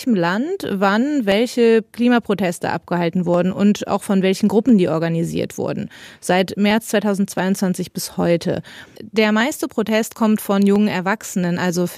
Land wann welche Klimaproteste abgehalten wurden und auch von welchen Gruppen die organisiert wurden. Seit März 2022 bis heute. Der meiste Protest kommt von jungen Erwachsenen, also